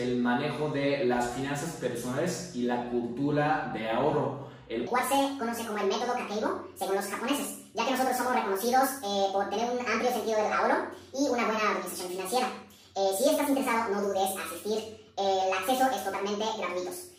el manejo de las finanzas personales y la cultura de ahorro, el cual se conoce como el método Kakeibo según los japoneses ya que nosotros somos reconocidos eh, por tener un amplio sentido del ahorro y una buena organización financiera. Eh, si estás interesado, no dudes asistir. Eh, el acceso es totalmente gratuito.